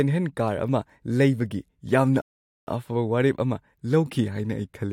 Car ꯑꯃ ꯂꯩꯕꯒꯤ ꯌꯥꯝꯅ ꯑꯐꯕ ꯋꯥꯔꯦꯞ ꯑꯃ ꯂꯧꯈꯤ ꯍꯥꯏꯅ ꯑꯩ ꯈꯜꯂꯤ꯫